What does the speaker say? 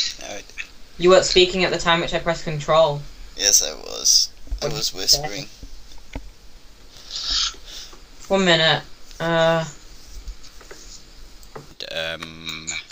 You weren't speaking at the time which I pressed control. Yes, I was. I what was whispering. One minute. Uh. Um,